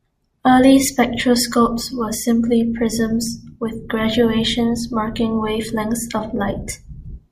Early spectroscopes were simply prisms with graduations marking wavelengths of light.